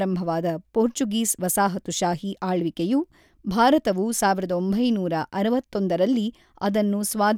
ಪ್ರಾರಂಭವಾದ ಪೋರ್ಚುಗೀಸ್ ವಸಾಹತುಶಾಹಿ ಆಳ್ವಿಕೆಯು, ಭಾರತವು ಸಾವಿರದ ಒಂಬೈನೂರ ಅರವತ್ತೊಂದರಲ್ಲಿ ಅದನ್ನು